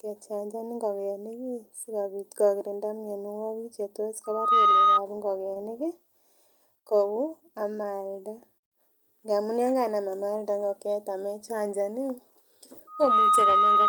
kechanjan ngokenik ih sikobit kokirinda mionwogik chetos kobar kelyekab ngokenik ih kou amalda amun yon kanam amalda ngokiet amechanjan ih komuche kome